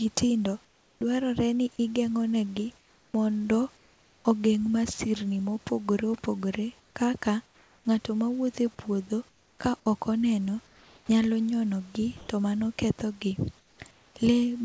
gi tindo dwaro ni igengone gi mondo ogeng' masirni ma opogore opogore kaka ng'ato ma wuotho e puodho to ok oneno nyalo nyono gi to mano ketho gi. Lee